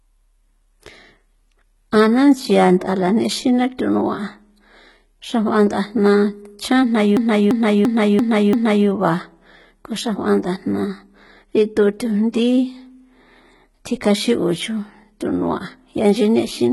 A na ntsia nt'ala nexina thunua xrajuan ndajna chjan jnayuba ko xrajuan ndajna ndithu thujndi tjika xu'u xu thunua ya nchi nexin.